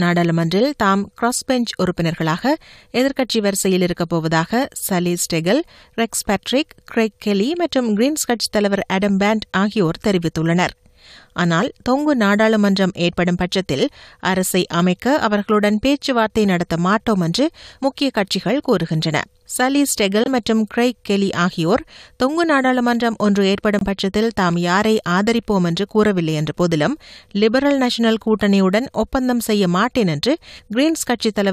நாடாளுமன்றில் தாம் cross bench உறுப்பினர்களாக எதிர்க்கட்சி வரிசையில் இருக்கப் போவதாக Sally Stegall Rex Patrick Craig Kelly மற்றும் கிரீன்ஸ் கட்சி தலைவர் அடம் பேண்ட் ஆகியோர் தெரிவித்துள்ளனர் ஆனால் தொங்கு நாடாளுமன்றம் ஏற்படும் பட்சத்தில் அரசை அமைக்க அவர்களுடன் பேச்சுவார்த்தை நடத்த மாட்டோம் என்று முக்கிய கட்சிகள் கூறுகின்றன சலி ஸ்டெகல் மற்றும் கிரைக் கெலி ஆகியோர் தொங்கு நாடாளுமன்றம் ஒன்று ஏற்படும் பட்சத்தில் தாம் யாரை ஆதரிப்போம் என்று கூறவில்லை என்ற போதிலும் லிபரல் நேஷனல் கூட்டணியுடன் ஒப்பந்தம் செய்ய மாட்டேன் என்று கிரீன்ஸ் கட்சித்